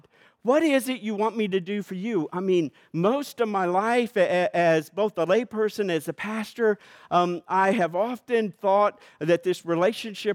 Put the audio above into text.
what is it you want me to do for you? I mean, most of my life, as both a layperson, as a pastor, um, I have often thought that this relationship